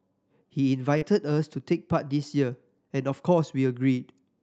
he invited us to take part this year and of course we agreed